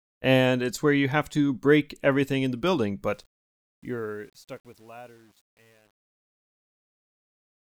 and it's where you have to break everything in the building, but you're stuck with ladders and there's some areas where if you